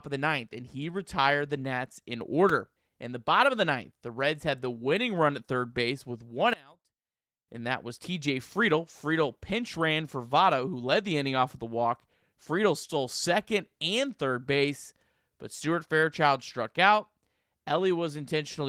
of the ninth, and he retired the Nats in order. In the bottom of the ninth, the Reds had the winning run at third base with one out, and that was TJ Friedl. Friedl pinch ran for Votto, who led the inning off with a walk. Friedl stole second and third base, but Stuart Fairchild struck out. Elly was intentionally